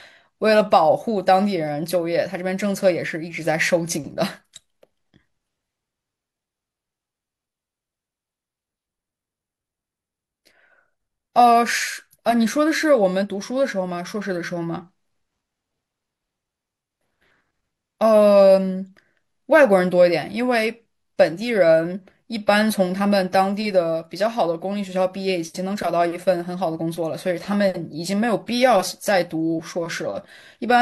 为了保护当地人就业，他这边政策也是一直在收紧的。呃，是，呃，你说的是我们读书的时候吗？硕士的时候吗？嗯，外国人多一点，因为本地人一般从他们当地的比较好的公立学校毕业，已经能找到一份很好的工作了，所以他们已经没有必要是再读硕士了。一